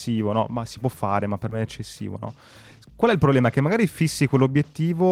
no? Ma si può fare, ma per me è eccessivo, no? Qual è il problema? Che magari fissi quell'obiettivo